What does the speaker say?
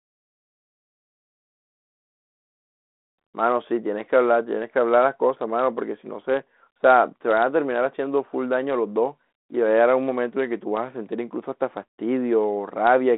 Mano, sí, tienes que hablar, tienes que hablar las cosas, mano, porque si no se, o sea, te van a terminar haciendo full daño los dos y va a llegar un momento en el que tú vas a sentir incluso hasta fastidio, rabia,